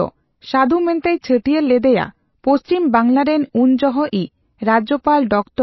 ᱫᱚ ᱥᱟᱹᱫᱷᱩ ᱢᱮᱱᱛᱮᱭ ᱪᱷᱟᱹᱴᱭᱟᱹᱨ ᱞᱮᱫᱮᱭᱟ ᱯᱚᱪᱷᱤᱢ ᱵᱟᱝᱞᱟ ᱨᱮᱱ ᱩᱱ ᱡᱚᱦᱚᱜᱼᱤᱡ ᱨᱟᱡᱽᱡᱚᱯᱟᱞ ᱰᱚᱠᱴᱚᱨ